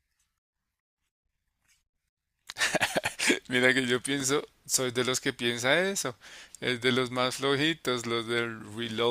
Mira que yo pienso, soy de los que piensa eso, es de los más flojitos, los del reload